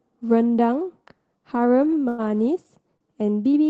rendang Harum Manis and B B